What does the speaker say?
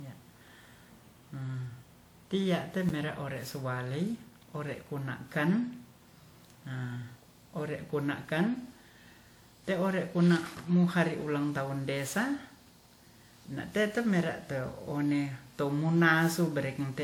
Tia tenera ore suwalei ore puna kan ore kunakan to ore kuna muhare ulang tahun desa na teto mera te one to munaso berekeng te